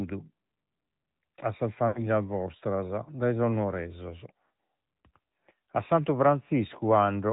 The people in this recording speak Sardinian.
a sas familias vostras dae sos nuoresos. A Santu Franziscu ando,